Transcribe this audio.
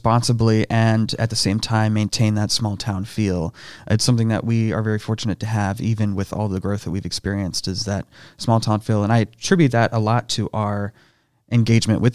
responsibly and at the same time maintain that small town feel. It's something that we are very fortunate to have, even with all the growth that we've experienced, is that small town feel, and I attribute that a lot to our engagement with